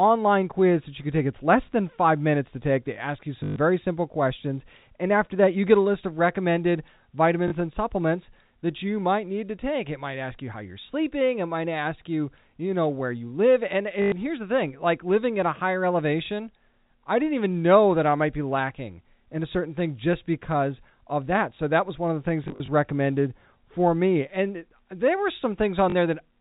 online quiz that you can take. It's less than five minutes to take. They ask you some very simple questions. And after that, you get a list of recommended vitamins and supplements that you might need to take. It might ask you how you're sleeping. It might ask you, you know, where you live. And and here's the thing, like living at a higher elevation, I didn't even know that I might be lacking in a certain thing just because of that. So that was one of the things that was recommended for me. And there were some things on there that